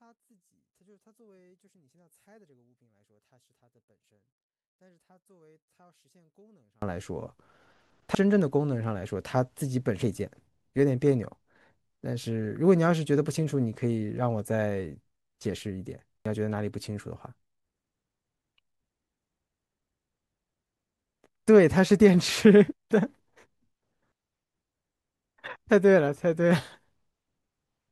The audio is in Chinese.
自己，它就是它作为就是你现在猜的这个物品来说，它是它的本身，但是它作为它要实现功能上来说，它真正的功能上来说，它自己本身配件，有点别扭。但是如果你要是觉得不清楚，你可以让我再解释一点。要觉得哪里不清楚的话，对，它是电池，的，猜对了，猜对了。